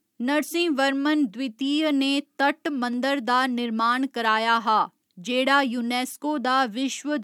नरसिंहवर्मन द्वितीय ने तट मंदर दा निर्माण कराया हा, जेह्ड़ा यूनेस्को दा विश्व